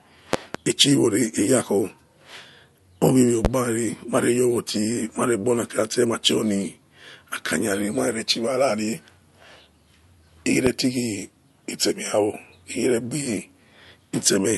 echiwore eyakho owewe ogbare mareyowo tiu mary gbona kanye ehe tel machakanyare ikhe retighi itsemeyawo ikheregbi itemeh